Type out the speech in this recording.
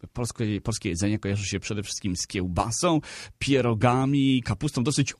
Polskie, polskie jedzenie kojarzy się przede wszystkim z kiełbasą, pierogami, kapustą, dosyć